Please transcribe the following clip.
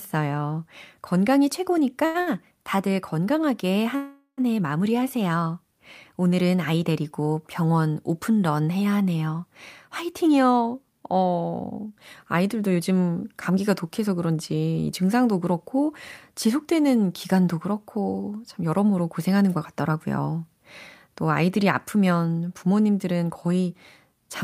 않았어요. 건강이 최고니까 다들 건강하게 한 해 마무리하세요. 오늘은 아이 데리고 병원 오픈런 해야 하네요. 화이팅이요! 어, 아이들도 요즘 감기가 독해서 그런지 증상도 그렇고 지속되는 기간도 그렇고 참 여러모로 고생하는 것 같더라고요. 또 아이들이 아프면 부모님들은 거의